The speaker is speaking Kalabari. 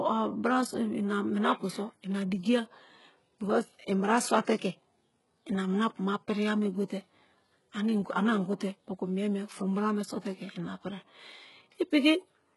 ma min-apu so ina dikiga be̠cause i̠ brasua te ke̠ i̠na mi̠na-pu ma piriya me gote ani gote ana gote mo̠ku̠ mi̠eme̠ fom-bara me so̠te̠ ke ina-pirie ipiki